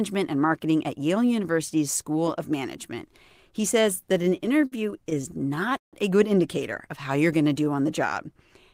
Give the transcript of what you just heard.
management and marketing at Yale University's School of Management. He says that an interview is not a good indicator of how you're going to do on the job.